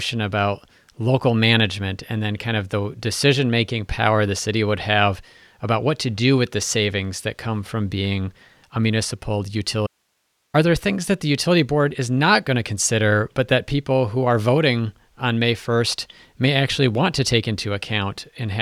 about local management and then kind of the decision making power the city would have about what to do with the savings that come from being a municipal utility. Are there things that the utility board is not going to consider, but that people who are voting on May 1st may actually want to take into account in